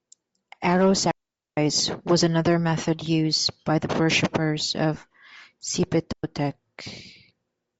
"Arrow sacrifice" was another method used by the worshippers of Xipe Totec.